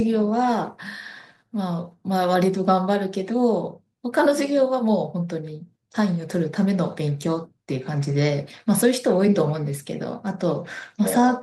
業は、まあ、まあ、割と頑張るけど、他の授業はもう本当に単位を取るための勉強っていう感じで、まあ、そういう人多いと思うんですけど、あと、まあ、サー